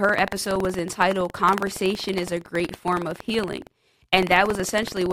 her episode was entitled "Conversation is a Great Form of Healing." And that was essentially